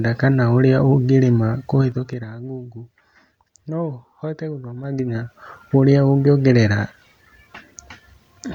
kana ũrĩa ũngĩrĩma kũhĩtũkĩra Google. No ũhote gũthoma nginya ũrĩa ũngĩongerera